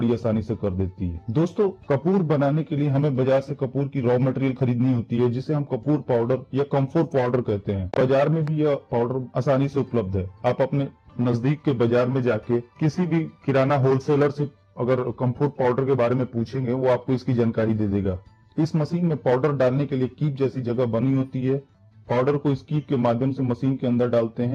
बड़ी आसानी से कर देती है दोस्तों कपूर बनाने के लिए हमें बाजार से कपूर की रॉ मटेरियल खरीदनी होती है जिसे हम कपूर पाउडर या कम्फोर्ट पाउडर कहते हैं बाजार में भी यह पाउडर आसानी से उपलब्ध है आप अपने नजदीक के बाजार में जाके किसी भी किराना होलसेलर से अगर कम्फोर्ट पाउडर के बारे में पूछेंगे वो आपको इसकी जानकारी दे देगा इस मशीन में पाउडर डालने के लिए कीप जैसी जगह बनी होती है पाउडर को स्कीप के माध्यम से मशीन के अंदर डालते